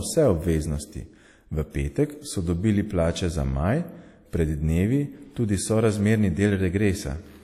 vse obveznosti, v petek so dobili plače za maj, pred dnevi tudi sorazmerni del regresa.